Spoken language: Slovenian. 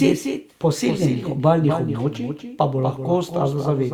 Deset poseljenih obalnih območij pa bo lahko ostalo